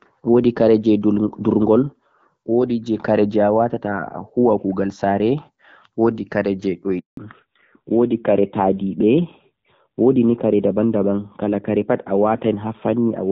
woodi kareji durgol, woodi jee kareji awatataa a huuwa kugal saare, woodi kareji doidi, woodi kare taalibe, woodi nei kare daban-daban kala kare pad awaatan haa fanni a